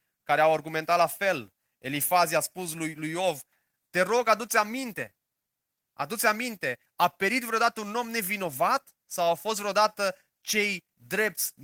care au argumentat la fel. Elifaz i-a spus lui, lui Iov, te rog, adu-ți aminte. Adu-ți aminte, a perit vreodată un om nevinovat? Sau au fost vreodată cei drepți